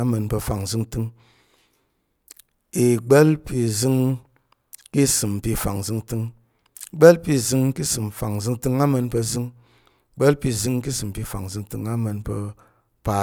ama̱n pa̱ fangzəngtəng, igba̱l pi zəng ki isəm pi fangzəngtəng, igba̱l pi zəng ki isəm fangzəngtəng ama̱n pa̱ zəng, igba̱l pi zəng ki isəm fangzəngtəng ama̱n pa̱